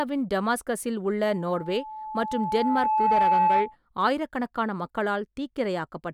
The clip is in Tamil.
டமாஸ்கஸில் உள்ள நோர்வே மற்றும் டென்மார்க் தூதரகங்கள் ஆயிரக்கணக்கான மக்களால் தீக்கிரையாக்கப்பட்டுள்ளன.